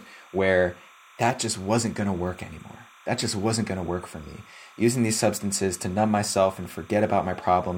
where that just wasn't going to work anymore. That just wasn't going to work for me. Using these substances to numb myself and forget about my problems